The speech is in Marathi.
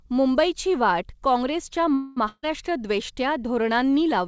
मुंबईची वाट कॉंग्रेसच्या महाराष्ट्रद्वेष्ट्या धोरणांनी